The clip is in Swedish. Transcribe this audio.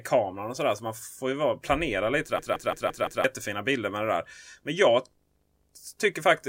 kameran och sådär. Så man får ju planera lite där. jättefina bilder med det där. Men jag tycker faktiskt